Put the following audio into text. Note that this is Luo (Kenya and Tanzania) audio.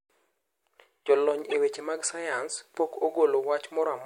Jolony e weche mag sayans pok ogolo wach moramora